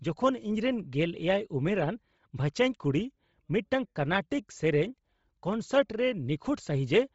ᱡᱚᱠᱷᱚᱱ ᱤᱧᱨᱮᱱ ᱑᱗ ᱩᱢᱮᱨᱟᱱ ᱵᱷᱟᱹᱪᱟᱹᱧ ᱠᱩᱲᱤ ᱢᱤᱫᱴᱟᱝ ᱠᱚᱨᱱᱟᱴᱚᱠᱤ ᱥᱮᱨᱮᱧ ᱠᱚᱱᱥᱟᱨᱴ ᱨᱮ ᱱᱤᱠᱷᱩᱴ ᱥᱟᱹᱦᱤᱡᱮ